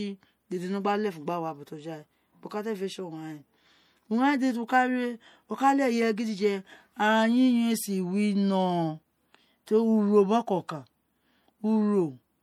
dèdè ma no wa botoga we bọkọ owun á fe tsi eren botuja we urun gha we tí wo ka rí we tí o ka leghe ireye gidije ara yiyon éè si winó terí uro bí onun ọkọ kan uro